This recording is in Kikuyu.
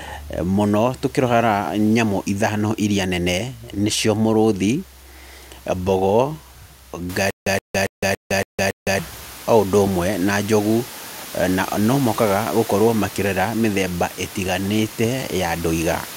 mũno tũkĩrora nyamũ ithano iria nene nĩcio mũrũthi, mbogo, ngarĩ, o ũndũ ũmwe na njogu. Na no mokaga gũkorwo makĩrerera mĩthemba ĩtiganĩte ya dwĩga.